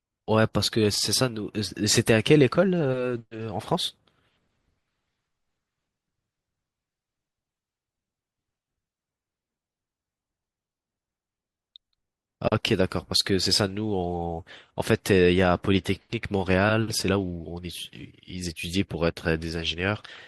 Ouais, parce que c'est ça, nous. C'était à quelle école euh, de- en France? Ah, Ok, d'accord. Parce que c'est ça, nous, on... en fait, euh, il y a Polytechnique Montréal, c'est là où on étu- ils étudient pour être euh, des ingénieurs.